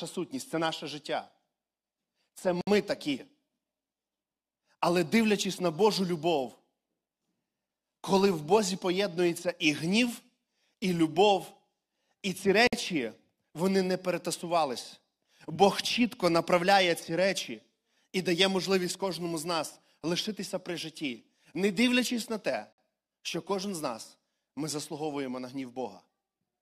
сутність, це наше життя. Це ми такі. Але дивлячись на Божу любов, коли в Бозі поєднується і гнів, і любов. І ці речі, вони не перетасувались. Бог чітко направляє ці речі і дає можливість кожному з нас лишитися при житті, не дивлячись на те, що кожен з нас ми заслуговуємо на гнів Бога.